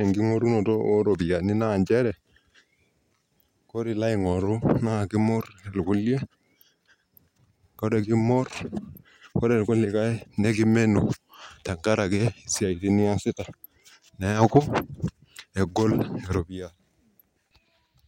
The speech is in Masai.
enking'orunoto oo ropiyani naa nchere, ore ilo aing'oru naa kimorr irkulie, ore kimorr ore irkulikae nekimenu tenkaraki siyaitin niyasita, neeku egol irropiyani